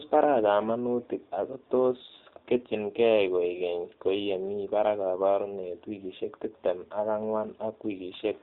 paraa kamanutik ako tos ketchinikei koek keny ko yee mii parak kaparunet wikishek tiptem ak ang'wan ak wikishek